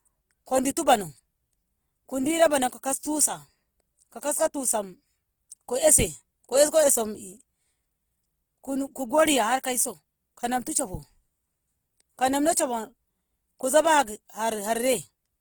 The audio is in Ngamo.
ko dutu bano ko dino bano ko kastu tusa ko kasko tusam ko ese ko esko esam'i ku- ko go Riya har kaiso ko namtu shoho ko namno shohon kozofi a har har Rei